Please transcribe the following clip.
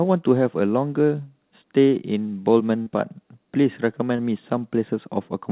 want to have a longer stay in Belmopan please recommend me some places of